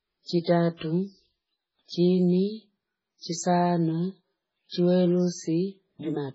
chitatu, chinne, chisaanu, chiwelusi, jumapili.